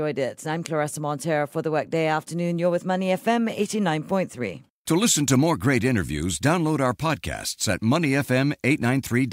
it. I'm Claressa Monteiro for the Workday Afternoon. You're with Money FM 89.3. To listen to more great interviews, download our podcasts at moneyfm893.sg